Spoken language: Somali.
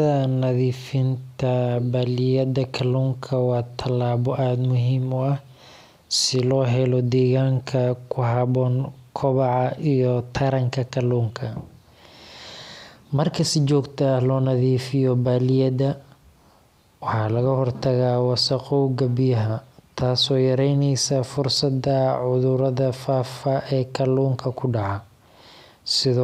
nadiifinta balliyada kalluunka waa tallaabo aad muhiim u ah si loo helo deegaanka ku habboon kobaca iyo taranka kalluunka. Marka si joogto ah loo nadiifiyo balliyada, waxa laga hortagaa wasakhowga biyaha, taasoo yareyneysa fursadda cudurrada faafa ee kalluunka ku dhaca. Sidoo